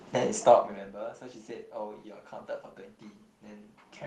then it stopped remember so she said oh you are accounted for twenty then carry